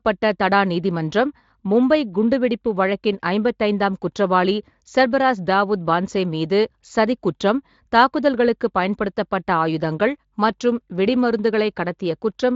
தடா நீதிமன்றம் மும்பை குண்டுவெடிப்பு வழக்கின் ஐம்பத்தைந்தாம் குற்றவாளி சர்பராஸ் தாவூத் பான்சே மீது சதிக் குற்றம், தாக்குதல்களுக்குப் பயன்படுத்தப்பட்ட ஆயுதங்கள் மற்றும் வெடிமருந்துகளை கடத்திய குற்றம்